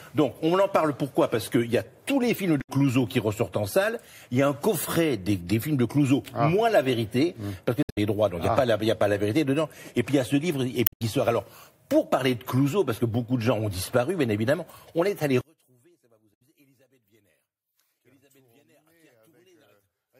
donc, on en parle pourquoi Parce qu'il y a tous les films Clouseau qui ressortent en salle. Il y a un coffret des, films de Clouseau, ah. moins la vérité, mm. parce que les droits, donc il n'y ah. a, pas la vérité dedans. Et puis, il y a ce livre, et qui sort. Alors, pour parler de Clouseau, parce que beaucoup de gens ont disparu, bien évidemment, on est allé retrouver, ça va vous amuser, Elisabeth Vienner. Euh, Elisabeth Vienner, qui a tourné.